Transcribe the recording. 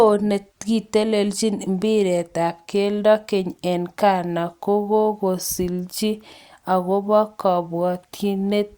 nekitelelchin mbiret ab keldo keny eng Ghana kogo ngololsejige okobo kobwotyinet